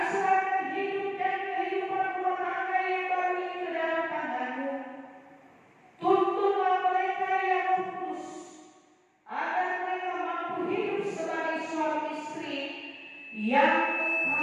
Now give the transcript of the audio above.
Yeah.